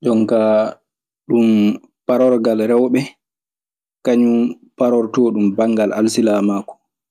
mun